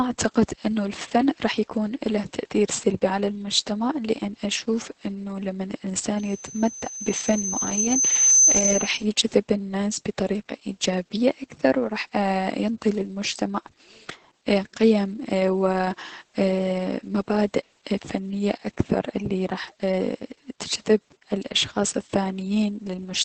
احس انو الفن راح يكون اله تأثير سلبي على المجتمع لأن اشوف انو لمن الأنسان يتمتع بفن معين اي- راح يجذب الناس بطريقة ايجابية اكثر و اي- راح ينطي للمجتمع اي- قيم و ايي- مبادئ فنية اكثر الي راح تجذب الأشخاص الثانيين للمجتمع.